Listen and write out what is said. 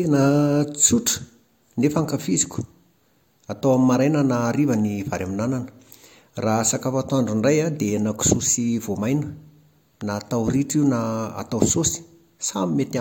tena tsotra nefa ankafiziko, atao amin'ny maraina na amin'ny hariva, ny vary amin'anana. Raha sakafo antoandro indray an, dia hena kisoa sy voamaina, na atao ritra io na atao saosy, samy mety